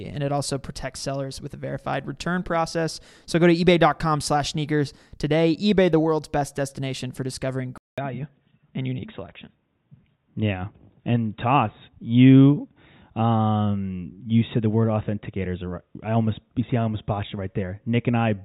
And it also protects sellers with a verified return process. So go to ebay.com slash sneakers today. eBay, the world's best destination for discovering great value and unique selection. Yeah. And Toss, you um, you said the word authenticators are I almost you see I almost botched it right there. Nick and I